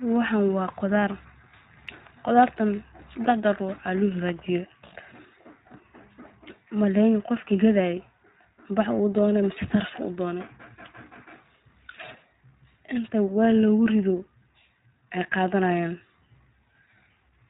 Waxaan waa qudaar, sedex nooc ayaa loo hagaajiye, qofka gadaaye weel ama sarif ayuu sooner, inti weel lagu rido ayeey wadanayaan.